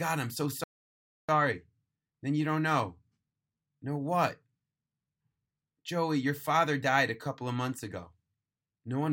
God, I'm so sorry. Then you don't know. Know what? Joey, your father died a couple of months ago. No one